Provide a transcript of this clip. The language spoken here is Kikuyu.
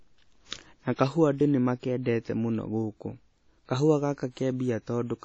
na kahũa, andũ nĩ makendete mũno gũkũ. Kahũa gaka ke mbia tondũ